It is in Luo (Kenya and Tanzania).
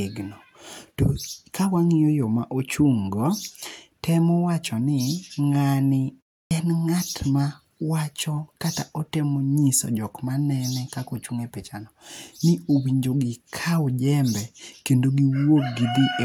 otegno. Ka wang'iyo yo ma ochung' go, temo wacho ni ng'ani en ng'at ma wacho kata otemo nyiso jok maneno kaka ochung' e picha ni , ni owinjo gikaw jembe kendo giwuog gidhi e